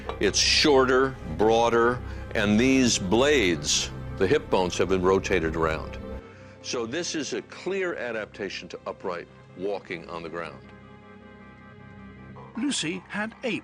it's shorter, broader, and these blades, the hip bones, have been rotated around. So this is a clear adaptation to upright walking on the ground. Lucy had ape